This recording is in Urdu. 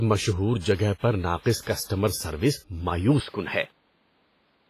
مشہور جگہ پر ناقص کسٹمر سروس مایوس کن ہے۔